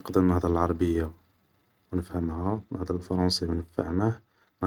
نقدر نصدر العربية و نفهمها و نهدر الفرونسي و نفهمه و